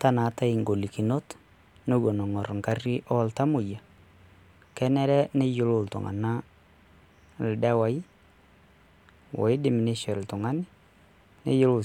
naatae engolikinot nepuo ing'orr egarri iltamoyia kenare neyiolou iltung'anak ildawaii oidim neisho oltung'ani